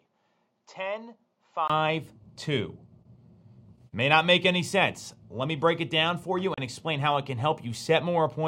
10 5 2. May not make any sense. Let me break it down for you and explain how it can help you set more